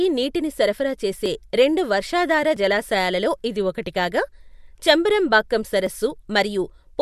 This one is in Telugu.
నీటిని సరఫరా చేసే రెండు వర్షాధార జలాశయాలలో ఇది ఒకటి కాగా, చెంబరంబాక్కం సరస్సు మరియు